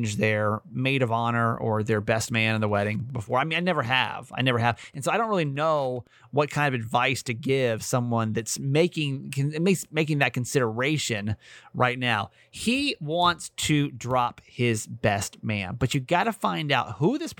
their maid of honor or their best man in the wedding before? I mean, I never have. I never have. And so I don't really know what kind of advice to give someone that's making can, makes, making that consideration right now. He wants to drop his best man, but you got to find out who this